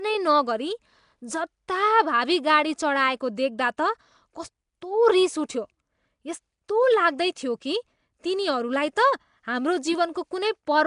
नै नगरी जथाभावी गाडी चढाएको देख्दा त कस्तो रिस उठ्यो। यस्तो लाग्दै थियो कि तिनीहरूलाई त हाम्रो जीवनको कुनै